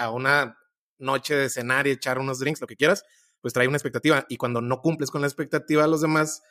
a una noche de cenar y echar unos drinks, lo que quieras, pues trae una expectativa. Y cuando no cumples con la expectativa de los demás,